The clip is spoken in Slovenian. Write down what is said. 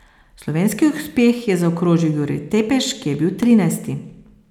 Slovenski uspeh je zaokrožil Jurij Tepeš, ki je bil trinajsti.